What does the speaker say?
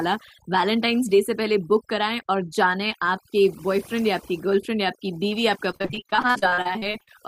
Valentine's day से पहले book कराएं और जाने आपके बॉयफ्रेंड या आपकी गर्लफ्रेंड या आपकी बीवी आपका पति कहाँ जा रहा है